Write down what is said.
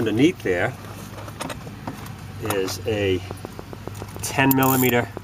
underneath there is a 10 millimeter